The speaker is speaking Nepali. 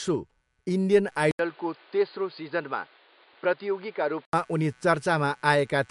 सो 'इन्डियन आइडल'को तेस्रो सिजनमा प्रतियोगीका रूपमा उनी चर्चामा आएका